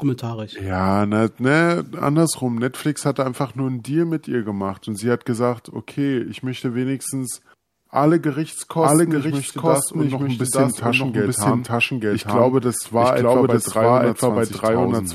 dokumentarisch. Ja, ne, ne, andersrum. Netflix hat einfach nur einen Deal mit ihr gemacht und sie hat gesagt, okay, ich möchte wenigstens alle Gerichtskosten, ich möchte das und noch ein bisschen Taschengeld haben. Ich glaube, das war etwa bei 320.000,